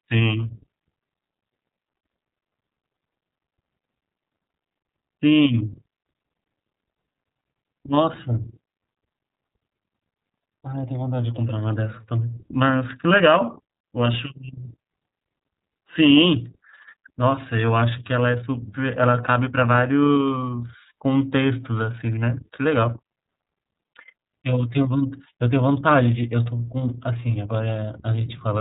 Sim, sim. Nossa, ah, eu tenho vontade de comprar uma dessas também. Mas que legal, eu acho. Sim. Nossa, eu acho que ela é super, ela cabe para vários contextos assim, né? Que legal. Eu tenho, von- eu tenho vontade de, eu tô com, assim, agora a gente falando,